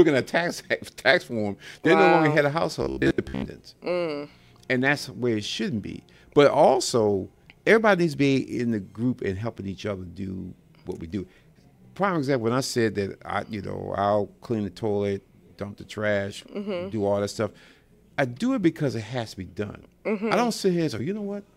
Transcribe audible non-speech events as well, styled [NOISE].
looking at tax [LAUGHS] tax form, they wow. no longer had a household. They're dependents, mm. and that's where it shouldn't be. But also, everybody needs to be in the group and helping each other do what we do. Prime example: when I said that I, you know, I'll clean the toilet, dump the trash, mm-hmm. do all that stuff. I do it because it has to be done. Mm-hmm. I don't sit here and say, you know what?